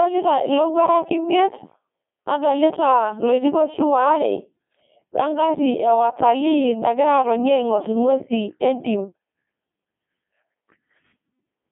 Adolita ilowuarak imiet ,nadolita iloitikoishi ware we engari e watalii nagira atoni aing'or ing'wesin entim.